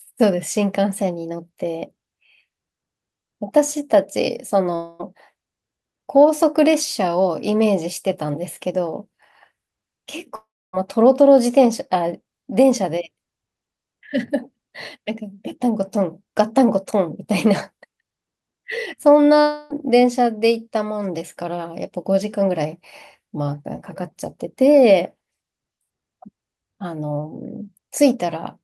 そうです、新幹線に乗って。私たち、その、高速列車をイメージしてたんですけど、結の、トロトロ自転車、あ、電車で、なんか、ガッタンゴトン、ガッタンゴトン、みたいな、そんな電車で行ったもんですから、やっぱ5時間ぐらい、まあ、かかっちゃってて、あの着いたら、